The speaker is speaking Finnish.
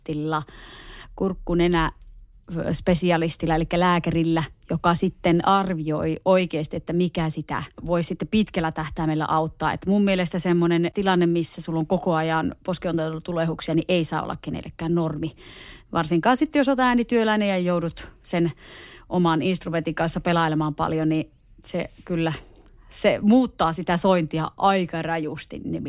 kurkkunenä spesialistilla, eli lääkärillä, joka sitten arvioi oikeasti, että mikä sitä voi sitten pitkällä tähtäimellä auttaa. Et mun mielestä semmoinen tilanne, missä sulla on koko ajan poskiontelutulehuksia, niin ei saa olla kenellekään normi. Varsinkaan sitten, jos olet äänityöläinen ja joudut sen oman instrumentin kanssa pelailemaan paljon, niin se kyllä, se muuttaa sitä sointia aika rajusti